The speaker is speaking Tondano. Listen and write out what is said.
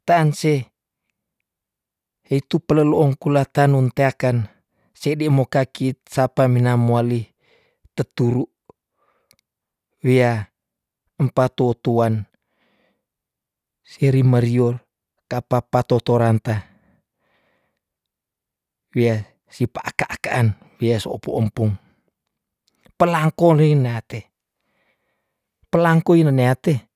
ta an seh itu pele lo ong kulaka nanum teaken sedi mokakit sapa mina mowali teturu wia empa toutuan, seri merior ka pa pato toranta wea si pa aka aka an wea so opo ompong pelang konei nate- pelang koi ne neate